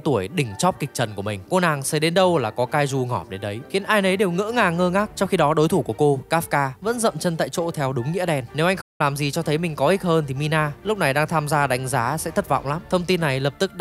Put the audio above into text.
tuổi đỉnh chóp kịch trần của mình. Cô nàng sẽ đến đâu là có kaiju ngỏm đến đấy, khiến ai nấy đều ngỡ ngàng ngơ ngác. Trong khi đó đối thủ của cô, Kafka, vẫn dậm chân tại chỗ theo đúng nghĩa đen. Nếu anh làm gì cho thấy mình có ích hơn thì Mina lúc này đang tham gia đánh giá sẽ thất vọng lắm. Thông tin này lập tức